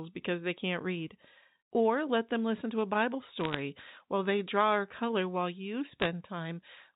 because they can't read. Or let them listen to a Bible story while they draw or color while you spend time